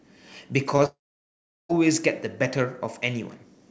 because always get the better of anyone